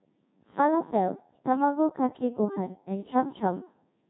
Falafel Tamago Kake Gohan and Cham Cham